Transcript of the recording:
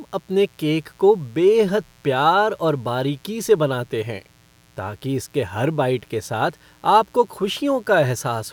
अपने केक को बेहद प्यार और बारीकी से बनाते हैं, ताकि इसके हर बाइट के साथ आपको खुशियों का एहसास